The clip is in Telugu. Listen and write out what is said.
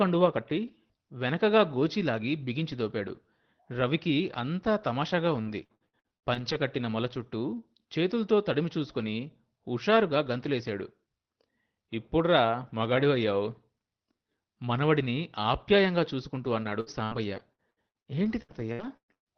పట్టుకండువా కట్టి వెనకగా గోచీలాగి బిగించి దోపాడు రవికి అంతా తమాషాగా ఉంది పంచకట్టిన మొల చుట్టూ చేతులతో తడిమి చూసుకొని హుషారుగా గంతులేశాడు ఇప్పుడ్రా అయ్యావు మనవడిని ఆప్యాయంగా చూసుకుంటూ అన్నాడు సాంబయ్య ఏంటి తాతయ్య